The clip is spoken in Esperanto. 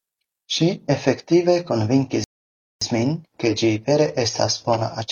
Ŝi efektive konvinkis min ke ĝi vere estas bona